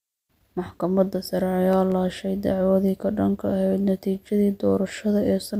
Maxkamadda sare ayaa laashay dacwadii ka dhanka ahayd natiijadii doorashada ee